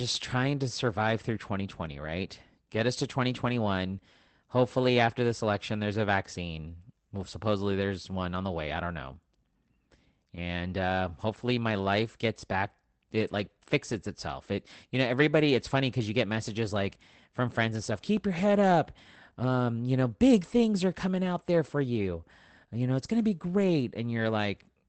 just trying to survive through 2020, right? Get us to 2021 hopefully after this election there's a vaccine. Well, supposedly there's one on the way. I don't know. And uh, hopefully my life gets back. It like fixes itself. It you know everybody. It's funny because you get messages like from friends and stuff. Keep your head up. Um, you know big things are coming out there for you. You know it's gonna be great. And you're like,